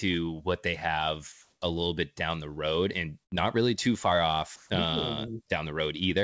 what they have a little bit down the road and not really too far off uh, mm-hmm. down the road either